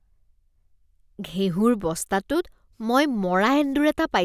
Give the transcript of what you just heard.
ঘেঁহুৰ বস্তাটোত মই মৰা এন্দুৰ এটা